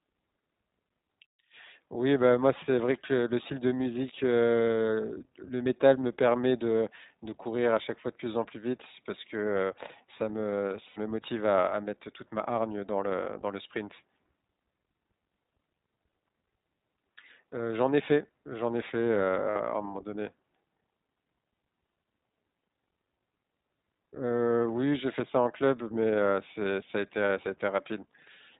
Oui, bah, moi c'est vrai que le style de musique, euh, le métal me permet de, de courir à chaque fois de plus en plus vite parce que euh, ça me, ça me motive à, à mettre toute ma hargne dans le, dans le sprint. Euh, j'en ai fait, j'en ai fait euh, à un moment donné. Euh, oui, j'ai fait ça en club, mais euh, c'est- ça a été, ça a été rapide.